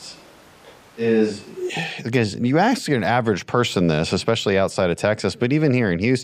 is because you ask an average person this, especially outside of Texas, but even here in Houston,